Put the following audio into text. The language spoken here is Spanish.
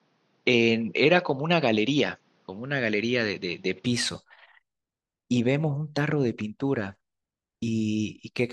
En- era como una galería, como una galería de, de- de piso. Y vemos un tarro de pintura. ¿Y, y qué